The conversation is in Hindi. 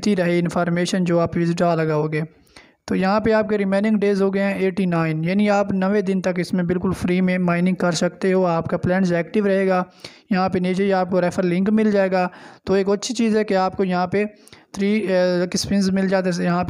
रहे इन्फॉर्मेशन जो आप विजडा लगाओगे तो यहाँ पे आपके रिमेनिंग डेज़ हो गए हैं एटी नाइन यानी आप नवे दिन तक इसमें बिल्कुल फ्री में माइनिंग कर सकते हो आपका प्लान्स एक्टिव रहेगा यहाँ पे नीचे ही आपको रेफ़र लिंक मिल जाएगा तो एक अच्छी चीज़ है कि आपको यहाँ पे थ्री स्पिनस मिल जाते हैं यहाँ